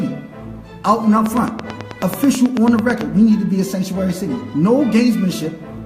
Out and out front. Official on the record, we need to be a sanctuary city. No gamesmanship,